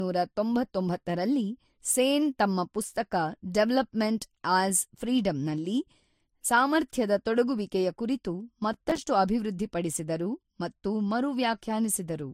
೧೯೯೯ ರಲ್ಲಿ, ಸೇನ್ ತಮ್ಮ ಪುಸ್ತಕ 'ಡೆವಲಪ್‌ಮೆಂಟ್ ಆಸ್ ಫ್ರೀಡಮ್‌'ನಲ್ಲಿ ಸಾಮರ್ಥ್ಯದ ತೊಡಗುವಿಕೆಯ ಕುರಿತು ಮತ್ತಷ್ಟು ಅಭಿವೃದ್ಧಿಪಡಿಸಿದರು ಮತ್ತು ಮರು ವ್ಯಾಖ್ಯಾನಿಸಿದರು.